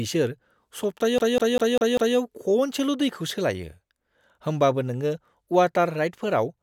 बिसोर सब्थायाव खनसेल' दैखौ सोलायो, होमबाबो नोङो वाटार राइडफोराव